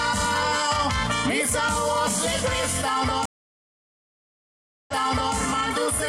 beção Missa o cristal